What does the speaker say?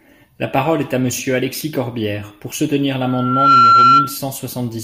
La parole est à Monsieur Alexis Corbière, pour soutenir l’amendement numéro mille cent soixante-dix-huit.